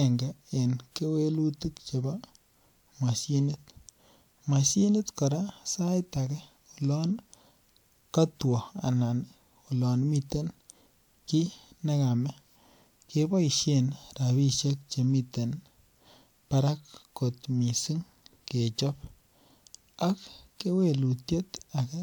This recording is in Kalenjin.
agenge en kewelutik chebo mashinit mashinit kora sait age olon kotwo Anan olon mi miten nekame keboisien rabisiek Che miten barak kot mising kechob ak kewelutiet ake